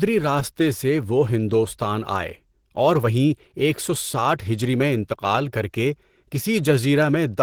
راستے سے وہ ہندوستان آئے اور وہیں ایک سو ساٹھ ہجری میں انتقال کر کے کسی جزیرہ میں